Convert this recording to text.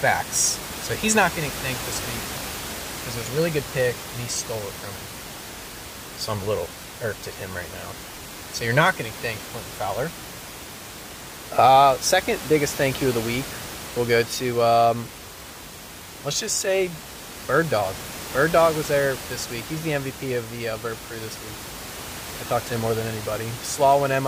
Facts. So he's not getting thanked this week because it was a really good pick and he stole it from me. So I'm a little irked at him right now. So you're not getting thanked, Clinton Fowler. Uh, second biggest thank you of the week will go to, um, let's just say, Bird Dog. Bird Dog was there this week. He's the MVP of the uh, Vurb crew this week. I talked to him more than anybody. Slaw went